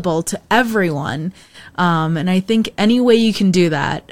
to everyone um, and I think any way you can do that